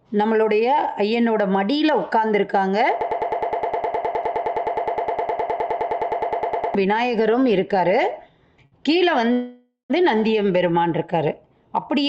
நம்மளுடைய ஐயனோட மடியில் உட்கார்ந்துருக்காங்க விநாயகரும் இருக்கார் கீழே வந்து நந்தியம்பெருமான் இருக்கார் அப்படியே